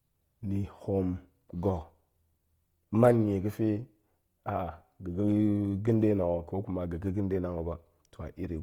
ni hoom ga̱ man ɗie ga̱fe ga̱ ga̱ ga̱n ɗe na̱ ho ko kuma ga̱ ga̱n ga̱n ɗe nan ho ba, toh a iri